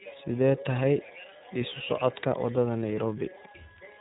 sidee tahay isu socodka wadada nairobi